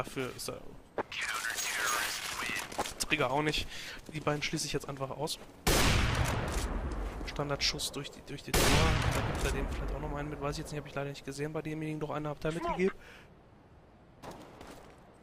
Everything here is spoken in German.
dafür ist er Trigger auch nicht. Die beiden schließe ich jetzt einfach aus. Standardschuss durch die, durch die Tür. Da gibt es ja dem vielleicht auch noch einen mit. Weiß ich jetzt nicht, habe ich leider nicht gesehen bei demjenigen. Doch einer habt ihr mitgegeben.